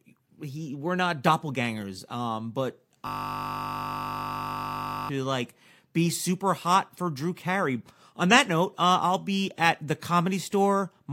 he we're not doppelgangers. Um, but to like be super hot for Drew Carey. On that note, uh, I'll be at the Comedy Store